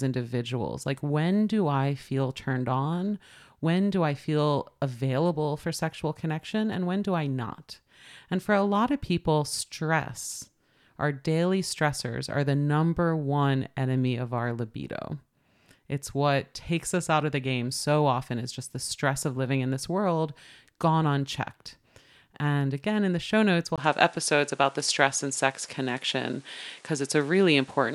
individuals. Like, when do I feel turned on? When do I feel available for sexual connection? And when do I not? And for a lot of people, stress, our daily stressors, are the number one enemy of our libido. It's what takes us out of the game so often is just the stress of living in this world gone unchecked. And again, in the show notes, we'll have episodes about the stress and sex connection because it's a really important